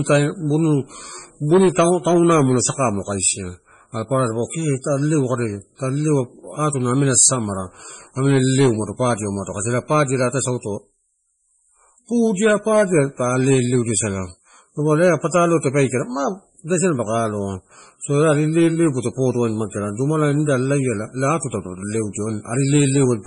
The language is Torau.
buni-buni tauna molo saka ma kaisia. Papara dipaua kee ta leleu, akeleu sasamara, amela leuleu padia umano padia ataigauto asi adia ela pudia tu leuleudia sala tapaua eh a patalo tape aikala ma ida siamela paka aloa, so ena a ari leuleu peto podo wain mageala. Are domalai nida anua lailaiala ela atuda dapato leleudia, waini ari leleu